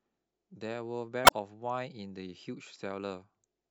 there were barrels of wine in the huge cellar